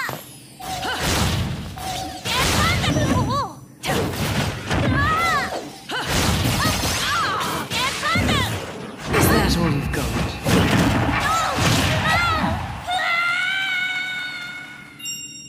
that all you've got?